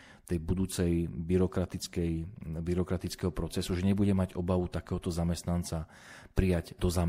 tej budúcej byrokratickej, byrokratického procesu, že nebude mať obavu takéhoto zamestnanca prijať do